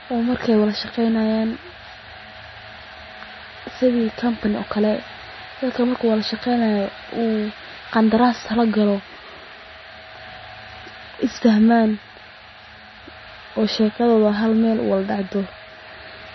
marki aay wada shaqeynayaan is fahmaan oo shekadooda hal meel uwada dacdo,